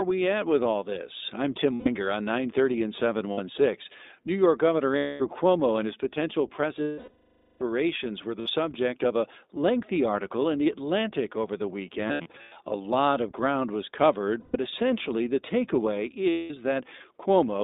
we at with all this? I'm Tim Wenger on 930 and 716. New York Governor Andrew Cuomo and his potential presidential aspirations were the subject of a lengthy article in The Atlantic over the weekend. A lot of ground was covered, essentially the takeaway is that Cuomo,